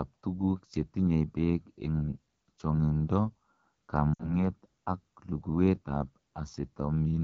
ab tuguk chetinyei beek en chongindo ,kamunget ak luguwet ab acetaminophen